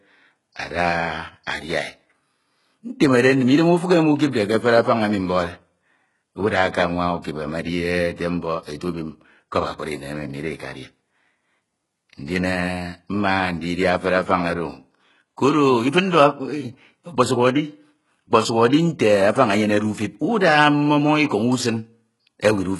ada adia e. Ntemede nnem idem ufik emi ukipade ke efere afañ emi mbokde, udake anwa ukip emedi ete mbok etubim kọp akpri no emo inw ida íkadia. Ndin mma ndidia efere afan oro o, koro ọkpọsuk edi nte afan, anyenede utip uda, mmoñ mmoñ ikoñ ewif ufip